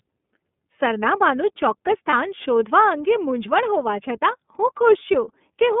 સરનામાનું ચોક્કસ સ્થાન શોધવા અંગે મૂંઝવણ હોવા છતાં, હું ખુશ છું કે